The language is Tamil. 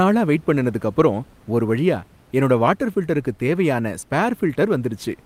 நாளா வெயிட் பண்ணுனதுக்கு அப்பறம் ஒரு வழியா என்னோட வாட்டர் ஃபில்டருக்கு தேவையான ஸ்பேர் ஃபில்டர் வந்துருச்சு,